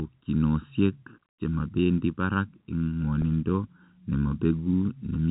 kabokyinosiek chebendi barak en ngwonindo nemobeku